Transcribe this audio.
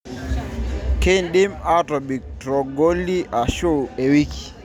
kindim atobik tongoli ashu iwiki.